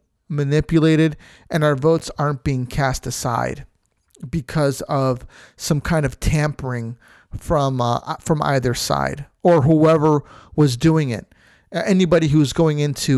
manipulated and our votes aren't being cast aside because of some kind of tampering from uh, from either side or whoever was doing it anybody who's going into